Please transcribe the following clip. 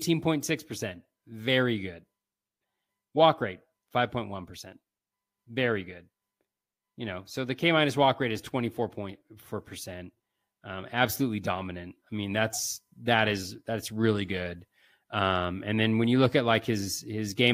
18.6%. Very good. Walk rate, 5.1%. Very good. You know, so the K minus walk rate is 24.4%. Um, absolutely dominant. I mean, that's that is that's really good. Um, and then when you look at like his his game